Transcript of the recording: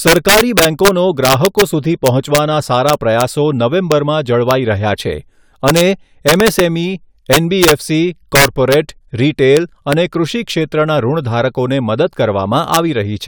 સરકારી બેંકોનો ગ્રાહકો સુધી પહોંચવાના સારા પ્રયાસો નવેમ્બરમાં જળવાઈ રહ્યા છે અને એમએસએમઈ, એનબીએફસી, કોર્પોરેટ, રિટેલ અને કૃષિ ક્ષેત્રના ઋણધારકોને મદદ કરવામાં આવી રહી